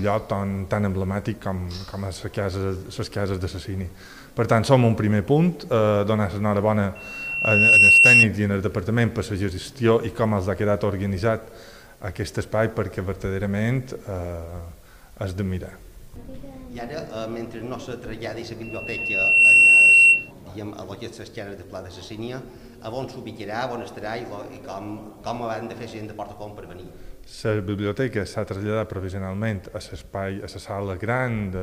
lloc tan, tan emblemàtic com, com les cases, les cases de Sassini. Per tant, som un primer punt, eh, donar l'enhorabona en, en els tècnics i en el departament per la gestió i com els ha quedat organitzat aquest espai perquè verdaderament eh, has de mirar. I ara, eh, mentre no s'ha traslladat la biblioteca en el i amb, amb aquestes esquenes de pla de Sassínia, a on s'ubicarà, on estarà i, lo, i com, com hauran de fer gent de Porta Portafont per venir. La biblioteca s'ha traslladat provisionalment a l'espai, a la sala gran de,